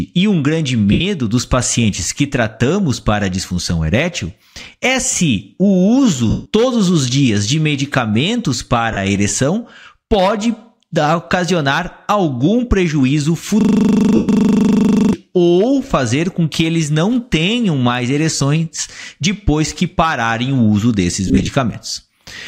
e um grande medo dos pacientes que tratamos para a disfunção erétil é se o uso todos os dias de medicamentos para a ereção pode ocasionar algum prejuízo futuro ou fazer com que eles não tenham mais ereções depois que pararem o uso desses medicamentos.